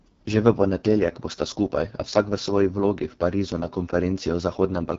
Že v ponedeljek bosta skupaj, a vsak v svoji vlogi v Parizu na konferenci o Zahodnem